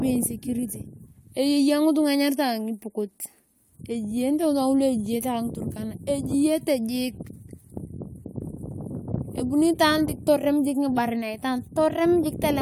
insecurity eya ngitunga enyaritae ngipokot ejieta ngitunga ngulu ka ngiturkana. ebuni itaan torem ngibaren aitwaan toreem jik